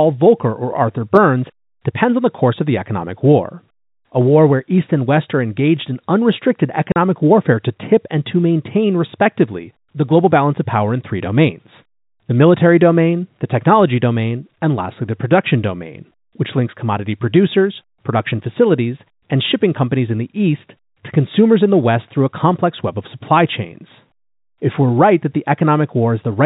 Volcker or Arthur Burns depends on the course of the economic war. A war where East and West are engaged in unrestricted economic warfare to tip and to maintain, respectively, the global balance of power in three domains the military domain, the technology domain, and lastly, the production domain, which links commodity producers, production facilities, and shipping companies in the East to consumers in the West through a complex web of supply chains. If we're right that the economic war is the